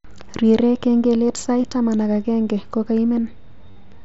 Rirei kengelet sait taman ak agenge kogaimen